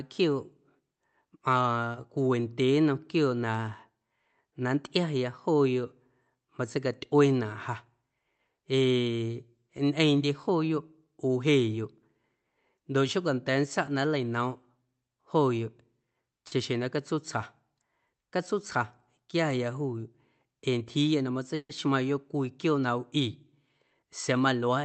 quiooꞌ mꞌaaⁿ cwiwendyee nnom quiooꞌ na nntꞌiaya jooyoꞌ matseicatyꞌuenaꞌ ja ee ñꞌeeⁿꞌndye jooyoꞌ wjeeyoꞌ ndoꞌ xocanda̱a̱ nntsaꞌ na nleinoomꞌ jooyoꞌ chaxjeⁿ na catsuutsja, catsuutsja quiaya juuyoꞌ ee ntyjiiya na matseixmaⁿyoꞌ cwii quiooꞌ na wꞌii sa̱a̱ maluaaꞌ